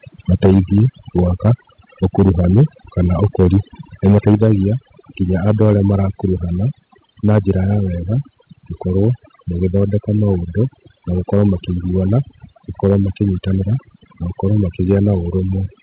mateithie gwaka ũkuruhanu kana ũkũri. Nĩmateithagia nginya andũ arĩa marakuruhana na njĩra ya wega gũkorwo magĩthondeka maũndũ na gũkorwo makĩiguana, gũkorwo makĩnyitanĩra na gũkorwo makĩgĩa na ũrũmwe.